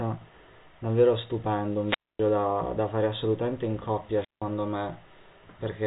davvero stupendo, un da, da fare assolutamente in coppia secondo me,